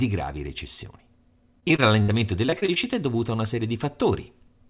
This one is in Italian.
gravi recessioni. Il rallentamento della crescita è dovuto a una serie di fattori,